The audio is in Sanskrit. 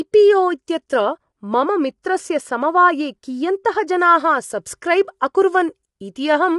ऐ.पी.ओ. इत्यत्र मम मित्रस्य समवाये कियन्तः जनाः सब्स्क्रैब् अकुर्वन् इति अहं